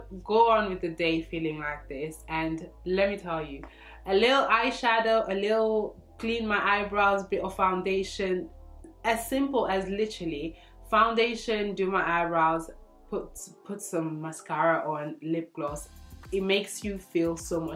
go on with the day feeling like this. And let me tell you, a little eyeshadow, a little clean my eyebrows, bit of foundation, as simple as literally foundation, do my eyebrows, put put some mascara on, lip gloss, it makes you feel so